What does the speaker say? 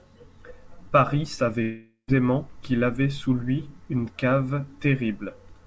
Paris savait confusément qu’il avait sous lui une cave terrible.